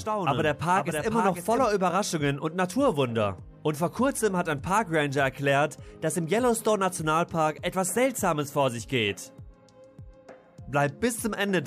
bestaunen. Aber der Park ist immer noch voller Überraschungen und Naturwunder. Und vor kurzem hat ein Parkranger erklärt, dass im Yellowstone Nationalpark etwas Seltsames vor sich geht. Bleibt bis zum Ende